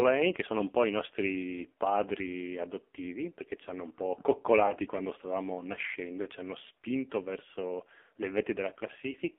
Play, che sono un po' i nostri padri adottivi, perché ci hanno un po' coccolati quando stavamo nascendo ci hanno spinto verso le vette della classifica.